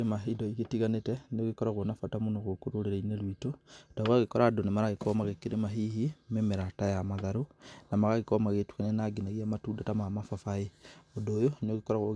indo igĩtiganĩte nĩ gũgĩkoragwo na bata mũno gũkũ rũrĩrĩ-inĩ rwitũ. Tondũ ũragĩkora andũ nĩmarakorwo magĩkĩrima hihi mĩmera ta ya matharũ, na magagĩkorwo magĩgĩtukania na ngina na matunda ta ma mababaĩ. Ũndũ ũyũ nĩ ũgĩkoragwo